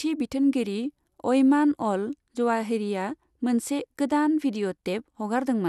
बिथोनगिरि Ayman al जवाहिरीआ मोनसे गोदान भिडिअ' टेप हगारदोंमोन।